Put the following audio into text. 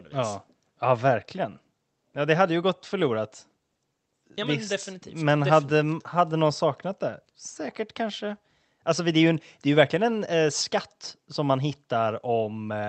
något vis. Ja. Ja, verkligen. Ja, det hade ju gått förlorat. Ja, men Visst. definitivt. Men Hade, Definitivt. hade någon saknat det? Säkert kanske. Alltså, det är ju, en, det är ju verkligen en eh, skatt som man hittar om eh,